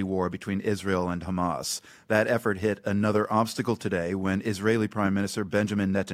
war between Israel and Hamas. That effort hit another obstacle today when Israeli Prime Minister Benjamin